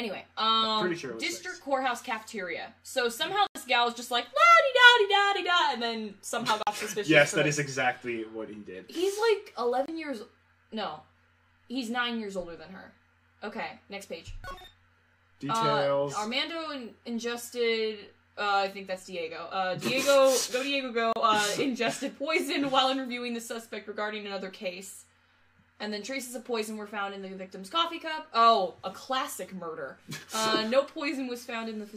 Anyway, um, pretty sure district six. courthouse cafeteria. So somehow this gal is just like la di da di da di da, and then somehow got suspicious. yes, that is exactly what he did. He's like eleven years. No, he's nine years older than her. Okay, next page. Uh, Details. Uh, Armando ingested. Uh, I think that's Diego. Uh, Diego, go Diego, go. Uh, ingested poison while interviewing the suspect regarding another case, and then traces of poison were found in the victim's coffee cup. Oh, a classic murder. Uh, no poison was found in the